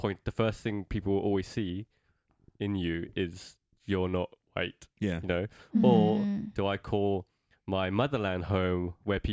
point, the first thing people always see in you is you're not white. Yeah. You know, mm. or do I call my motherland home where